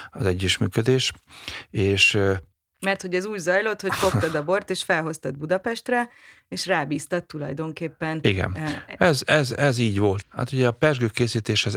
az együttműködés, és mert hogy ez úgy zajlott, hogy fogtad a bort, és felhoztad Budapestre, és rábíztad tulajdonképpen. Igen, eh, ez, ez, ez így volt. Hát ugye a pesgő készítéshez